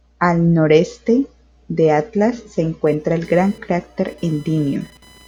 Al noreste de Atlas se encuentra el gran cráter Endymion.